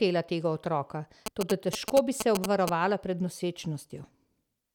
hotela tega otroka, toda težko bi se obvarovala pred nosečnostjo.